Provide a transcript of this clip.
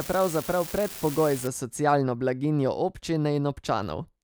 pravzaprav predpogoj za socialno blaginjo občine in občanov.